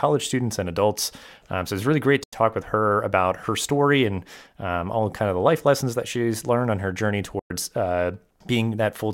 college students and adults. Um, so, it's really great talk with her about her story and um, all kind of the life lessons that she's learned on her journey towards uh, being that full